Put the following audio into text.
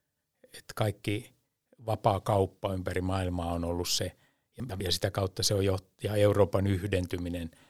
että kaikki vapaa kauppa ympäri maailmaa on ollut se, ja, ja sitä kautta se on jo, ja Euroopan yhdentyminen –